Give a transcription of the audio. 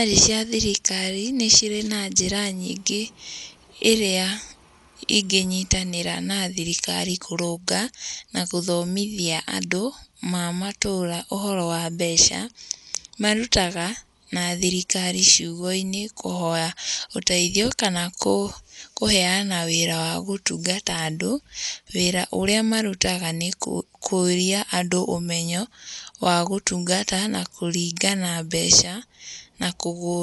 cia thirikari, nĩcirĩ na njĩra nyingĩ ĩrĩa ingĩnyitanĩra na thirikari kũrũnga na gũthomothia andũ a matũũra ũhoro wa mbeca. Marutaga na thirikari ciugo-inĩ kũhoya ũteithio kana kũheyana wĩra wa gũtungata andũ, wĩra ũrĩa marutaga nĩ kũrĩa andũ ũmenyo wa gũtungata na kũringana mbeca na kũgũrĩra